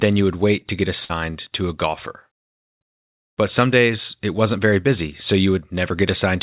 then you would wait to get assigned to a golfer. But some days it wasn't very busy, so you would never get assigned